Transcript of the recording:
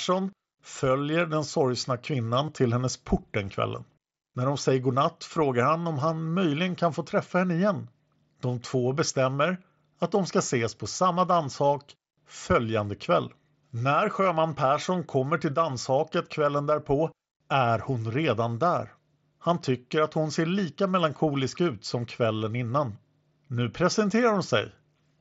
följer den sorgsna kvinnan till hennes port den kvällen. När de säger godnatt frågar han om han möjligen kan få träffa henne igen. De två bestämmer att de ska ses på samma danshak följande kväll. När sjöman Persson kommer till danshaket kvällen därpå är hon redan där. Han tycker att hon ser lika melankolisk ut som kvällen innan. Nu presenterar hon sig.